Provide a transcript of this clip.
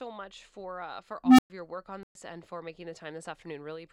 much for uh, for of your work on this and for making the time this afternoon. Really